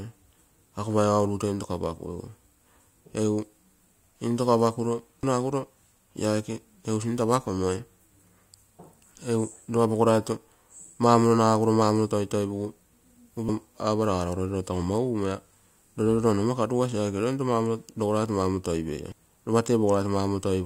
Ako paiga urugito intoko apakuigu. Egu intoko apakuro touno aguro ia aike egu sinto apakomoi. Egu lopa pogoraito maumoro naguro maumoro toiotipugu upiro aparo aga roo loi roo tagu ama karugasi ia oiro into apeikiro rogoraito maumoro toipuro.